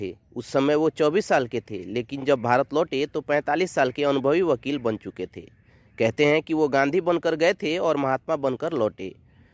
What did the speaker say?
थे उस समय वो 24 साल के थे लेकिन जब भारत लौटे तो 45 साल के अनुभवी वकील बन चुके थे कहते हैं कि वो गांधी बनकर गए थे और महात्मा बनकर लौटे